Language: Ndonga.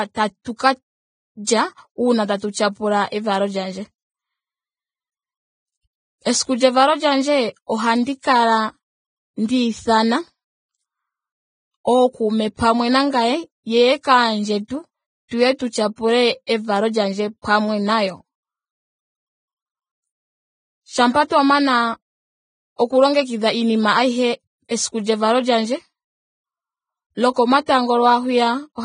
tatu ka lya uuna tatu tyapula evalo lyandje esiku lyevalo lyandje ohandi kala nda ithana ookuume pamwe nangame yeye kaandjetu tuye tu tyapule evalo lyandje pamwe nayo. Shampa twa mana oku longekidha iinima ayihe esiku lyevalo lyandje. lokomatango lwaahwiya